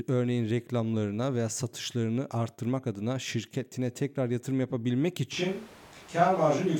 Örneğin reklamlarına veya satışlarını arttırmak adına şirketine tekrar yatırım yapabilmek için kar marjın